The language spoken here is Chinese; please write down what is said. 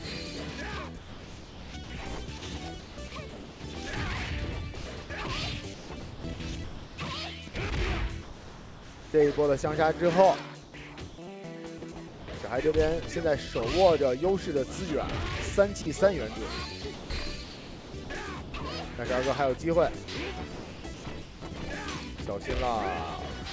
这一波的相杀之后，小孩这边现在手握着优势的资源，三气三援助，但是二哥还有机会。小心啦！